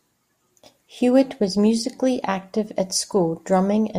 Hewitt was musically active at school, drumming